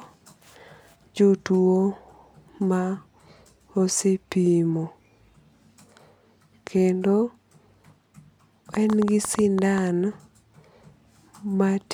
jotuo ma osepimo. Kendo en gi sindan matin